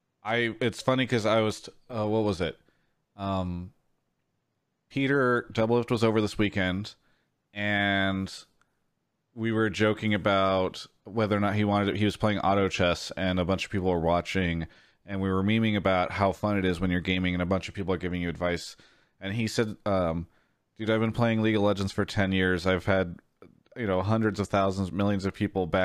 I it's funny because I was uh, what was it, um, Peter Doublelift was over this weekend, and we were joking about whether or not he wanted. He was playing auto chess, and a bunch of people were watching, and we were memeing about how fun it is when you're gaming and a bunch of people are giving you advice. And he said, um, "Dude, I've been playing League of Legends for ten years. I've had you know hundreds of thousands, millions of people